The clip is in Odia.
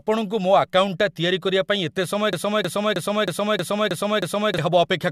ଆପଣଙ୍କୁ ମୋ' ଆକାଉଣ୍ଟଟା ତିଆରି କରିବା ପାଇଁ ଏତେ ସମୟ ହବ ଅପେକ୍ଷା